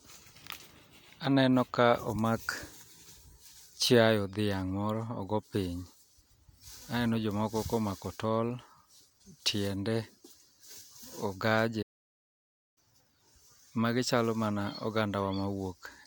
Aneno ka omak chiayo dhiang' moro ogo piny, aneno jomoko komako tol, tiende ogaje, magi chalo mana ogandawa mawuok